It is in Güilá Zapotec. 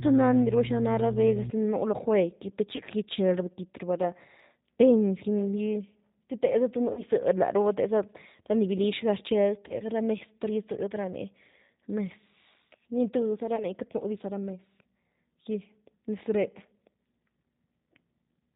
za nandy raba zhina na ra reglas ni un’ loo jueg gy chi gitchel raba quit raba ra tennis ghy, tegha za tu nu’ guizyd lara va, tegaza, rani valy zhga rchel, tegha ra mez par ghisyd rany, ni’th za rany cat nudi za ra mez ghy nez re’.